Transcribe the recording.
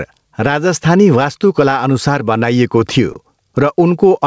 राजस्थानी वास्तुकलाअनुसार बनाइएको थियो र उनको